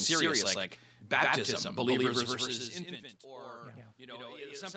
serious like baptism, believers versus infant, or yeah. you know, you know something.